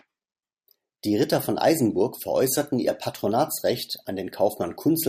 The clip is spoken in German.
Die Ritter von Eisenburg veräußerten ihr Patronatsrecht an den Kaufmann Kunzelmann